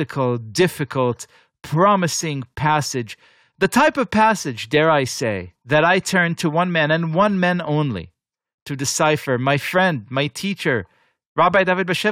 difficult, promising passage. The type of passage, dare I say, that I turn to one man and one man only to decipher. My friend, my teacher, Rabbi David Bashevkin,